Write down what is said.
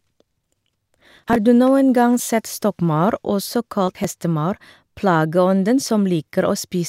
Har du noen gang sett stokkmaur, også kalt hestemaur, plageånden som liker å spise